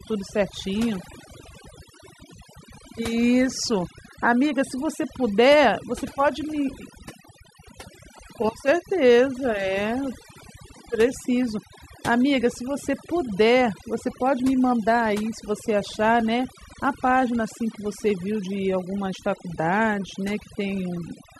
tudo certinho. Isso. Amiga, se você puder, você pode me. Com certeza, é. Preciso. Amiga, se você puder, você pode me mandar aí, se você achar, né, a página assim que você viu de algumas faculdades, né, que tem um,